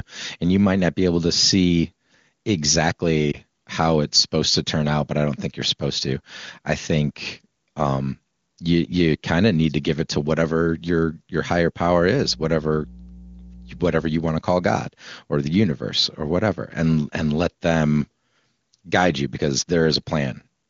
and you might not be able to see exactly how it's supposed to turn out but i don't think you're supposed to i think um, you you kind of need to give it to whatever your your higher power is whatever whatever you want to call god or the universe or whatever and and let them guide you because there is a plan